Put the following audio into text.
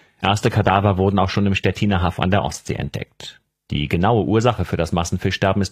Erste Kadaver wurden auch schon im Stettiner Haff an der Ostsee entdeckt. Die genaue Ursache für das Massenfischsterben ist